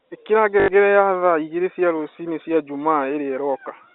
ĩkĩra ngengere ya thaa igĩrĩ cia rũcinĩ cia Jumaa ĩrĩa ĩroka